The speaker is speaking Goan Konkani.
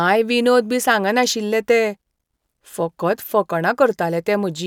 कांय विनोद बी सांगनाशिल्लें तें, फकत फकाणां करतालें तें म्हजीं.